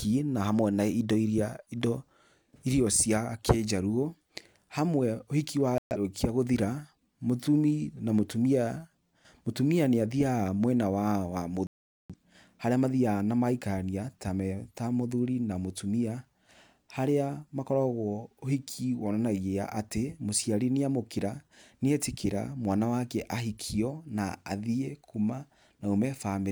na hamwe na irio cia kĩ-njaruo. Hamwe ũhiki warĩkia gũthira, mũthuri na mũtumia, mũtumia nĩ athiaga mwena wa mũthuri harĩa mathiaga na magaikarania ta mũthuri na mũtumia, haria makoragwo, ũhiki wonanagia atĩ mũciari nĩamũkĩra, nĩetĩkĩra mwana wake ahikio na athiĩ na oime bamĩrĩ-inĩ